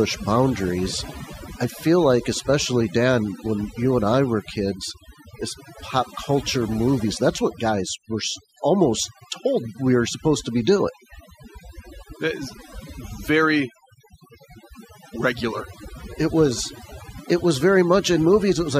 boundaries. I feel like, especially Dan, when you and I were kids, pop culture movies. That's what guys were almost told we were supposed to be doing. That is very regular. It was it was very much in movies it was